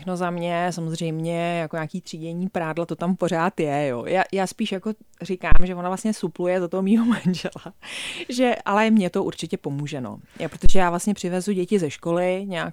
za mě, samozřejmě jako nějaký třídění prádla, to tam pořád je, jo. Já, já spíš jako říkám, že ona vlastně supluje za toho mýho manžela, že, ale mě to určitě pomůže, no. Já, protože já vlastně přivezu děti ze školy nějak